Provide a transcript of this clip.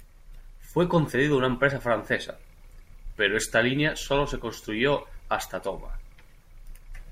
Fue concedido a una empresa francesa, pero esta línea solo se construyó hasta Toma.